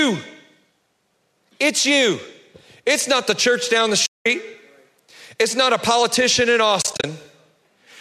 It's you. It's not the church down the street. It's not a politician in Austin.